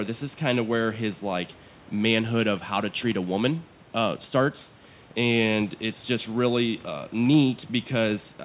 This is kind of where his like manhood of how to treat a woman uh, starts. And it's just really uh, neat because, I